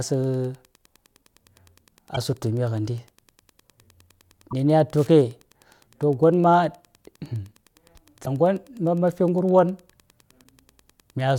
sl, a slan tumi ndi. In ya tuli, to gwon ma̱, dzaŋ gwon ma man fi ngarwon, mya